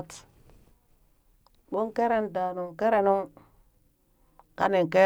ɓon keeren da nuŋ keere nuŋ kanin keere